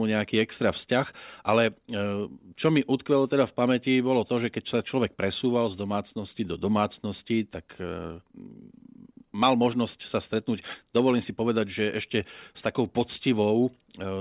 nejaký extra vzťah, ale čo mi utkvelo teda v pamäti bolo to, že keď sa človek presúval z domácnosti do domácnosti, tak mal možnosť sa stretnúť, dovolím si povedať, že ešte s takou poctivou e,